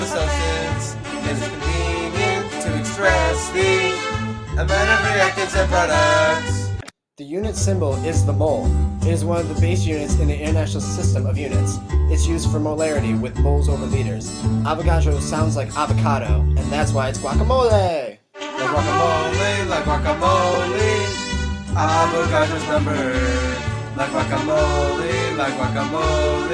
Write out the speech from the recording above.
associates. It is convenient to express the amount of reactants and products. The unit symbol is the mole. It is one of the base units in the International System of Units. It's used for molarity with moles over liters. Avogadro sounds like avocado, and that's why it's guacamole! Like guacamole, like guacamole, Avogadro's number. Like guacamole, like guacamole,